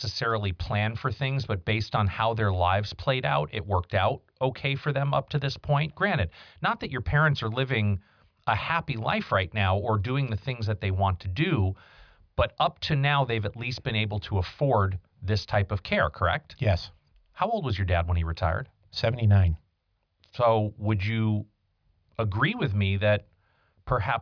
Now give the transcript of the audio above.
necessarily plan for things, but based on how their lives played out, it worked out okay for them up to this point. Granted, not that your parents are living a happy life right now or doing the things that they want to do, but up to now, they've at least been able to afford this type of care, correct? Yes. How old was your dad when he retired? 79. So, would you agree with me that perhaps